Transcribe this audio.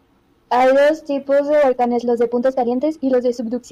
Hay dos tipos de volcanes: los de puntos calientes y los de subducción.